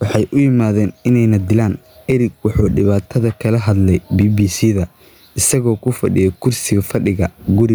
waxay u yimaadeen inay na dilaan," Eric wuxuu dhibaatada kala hadlay BBC-da isagoo ku fadhiya kursi fadhiga guriga